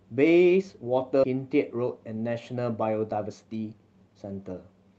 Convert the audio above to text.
Bayswater Kian Teck Road and National Biodiversity Centre